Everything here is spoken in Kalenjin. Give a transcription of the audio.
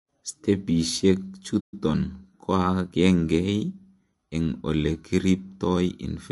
stepishek chuton koagengei en ole kiripiptoi